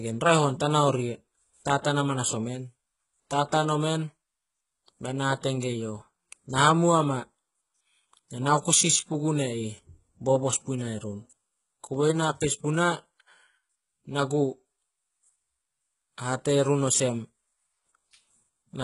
Raeh on ta nao ria. Tataan amanas omen, tataan omen be na hate gue youh, "Na hamuo ma, na kusi sin pugun e ih," bobos punai run. Kobe na keis puna, na gu hate run olsem na